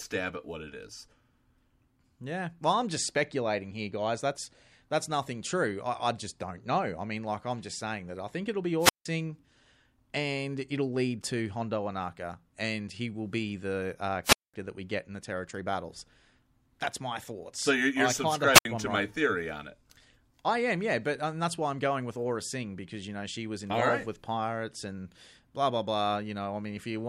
stab at what it is. Yeah. Well, I'm just speculating here, guys. That's that's nothing true. I, I just don't know. I mean, like I'm just saying that I think it'll be Aurra Sing and it'll lead to Hondo Ohnaka and he will be the uh, that we get in the territory battles. That's my thoughts. So you're, you're subscribing to right. my theory on it. I am, yeah, but and um, that's why I'm going with Aurra Sing because you know she was involved right. with pirates and blah blah blah. You know, I mean, if you want